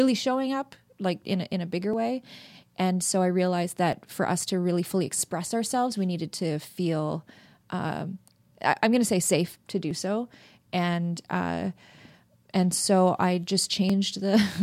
showing up like in a, in a bigger way and so i realized that for us to really fully express ourselves we needed to feel um, I- am going to say safe to do so and uh, and so i just changed the